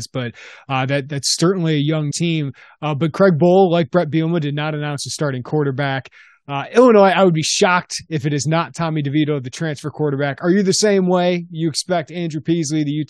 but uh, that that's certainly a young team. Uh, but Craig Bohl, like Bret Bielema, did not announce a starting quarterback. Uh, Illinois, I would be shocked if it is not Tommy DeVito, the transfer quarterback. Are you the same way? You expect Andrew Peasley, the Utah